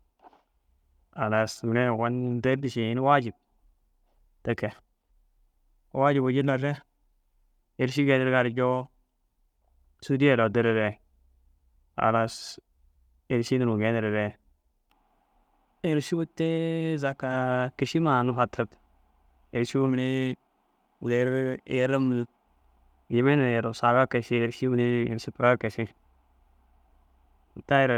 halas mire awinni dêri ši ini wajub e kee wajubu jilla re êriši geniriga ru joo sûdiye lau dereere halass êriši nuru genireere êrišuu tee zaka kîši ma nufatirig êrišuu mire der yerum ni Jamena ru yerum saga kege šii êrišuu mire êrišuu kuira kege ši tayira